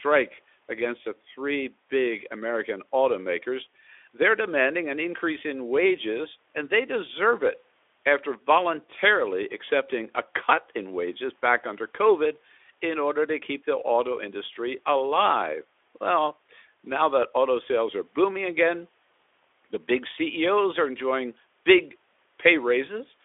strike against the three big American automakers. They're demanding an increase in wages, and they deserve it after voluntarily accepting a cut in wages back under COVID in order to keep the auto industry alive. Well, now that auto sales are booming again, the big CEOs are enjoying big pay raises,